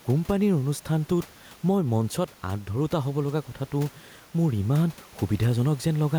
কোম্পানীৰ অনুষ্ঠানটোত মই মঞ্চত আঁত ধৰোঁতা হ'ব লগা কথাটো মোৰ ইমান সুবিধাজনক যেন লগা